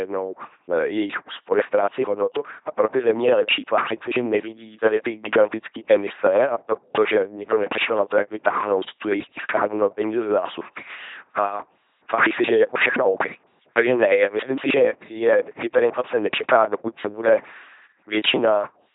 najednou eh, jejich úspory ztrácí hodnotu a pro ty země je lepší tvářit se, že nevidí tady ty gigantické emise a to, to, že nikdo nepřišel na to, jak vytáhnout tu jejich tiskárnu na peníze ze zásuvky a tváří se, že je jako všechno OK. Takže ne, myslím si, že je hyperinflace nečeká, dokud se bude většina